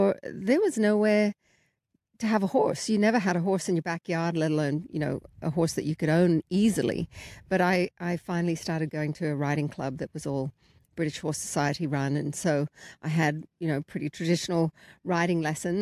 there was nowhere – to have a horse. You never had a horse in your backyard, let alone, you know, a horse that you could own easily. But I, I finally started going to a riding club that was all British Horse Society run, and so I had you know pretty traditional riding lessons,